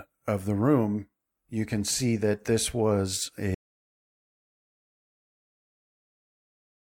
of the room, you can see that this was a